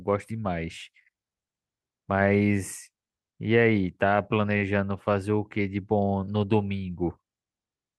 gosto demais. Mas e aí, tá planejando fazer o que de bom no domingo?